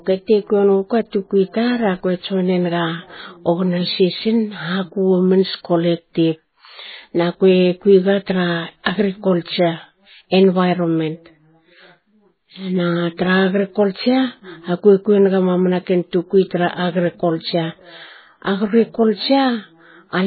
Okei te kui wonguku a tukui tar akue join enaga organization haku women's collective. nakue kuiga tra agriculture environment. Na tra agriculture. akue kui enaga mamana ken tukui tra agriculture. Agriculture